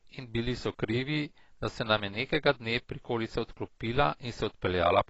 In bili so krivi, da se nam je nekega dne prikolica odklopila in se odpeljala